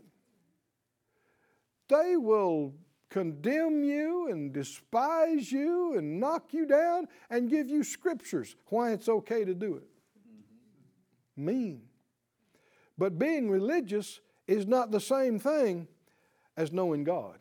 They will condemn you and despise you and knock you down and give you scriptures why it's okay to do it. Mean. But being religious is not the same thing as knowing God.